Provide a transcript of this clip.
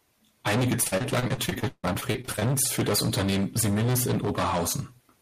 Einige Zeit lang entwickelte Manfred Trenz für das Unternehmen "Similis" in Oberhausen.